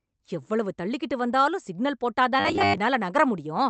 எவ்வளவு தள்ளிக்கிட்டு வந்தாலும் சிக்னல் போட்டாதானய்யா என்னால நகர முடியும்..